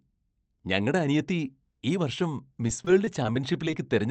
ഞങ്ങടെ അനിയത്തി ഈ വർഷം മിസ് വേൾഡ് ചാമ്പ്യൻഷിപ്പിലേക്ക്